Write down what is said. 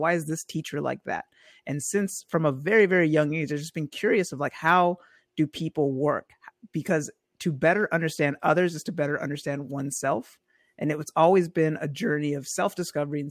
Why is this teacher like that? And since from a very, very young age, I've just been curious of like how do people work? Because to better understand others is to better understand oneself. And it's always been a journey of self discovery and